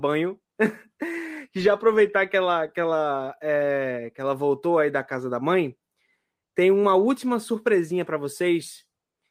banho. e já aproveitar que ela, que, ela, é, que ela voltou aí da casa da mãe. Tem uma última surpresinha para vocês